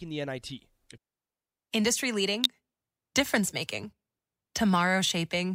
the NIT. Industry leading, difference making, tomorrow shaping,